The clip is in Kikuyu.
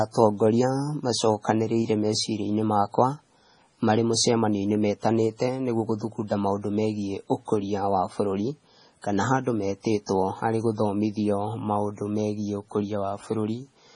atongoria macokanĩrĩire, meciria-inĩ makwa, marĩ mũcemanio-inĩ, metanĩte nĩguo gũthugunda maũndũ megiĩ ũkũria wa bũrũri, kana handũ metĩtwo arĩ gũthomithio maũndũ megiĩ ũkũria wa bũrũri,